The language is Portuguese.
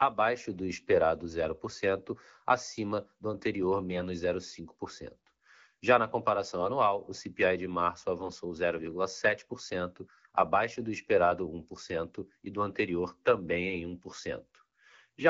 abaixo do esperado 0%, acima do anterior menos 0,5%. Já na comparação anual, o CPI de março avançou 0,7%, abaixo do esperado 1% e do anterior também em 1%. Já